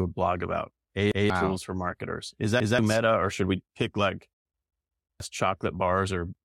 would blog about. AI wow. tools for marketers. Is that too meta or should we pick like the world's best chocolate bars or